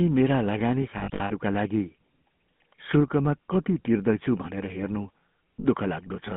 मेरा लगानी खाताहरूका लागि शुल्कमा कति तिर्दैछु भनेर हेर्नु दुःखलाग्दो छ।